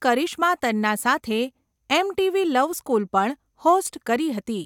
કરિશ્મા તન્ના સાથે 'MTV love school' પણ host કરી હતી.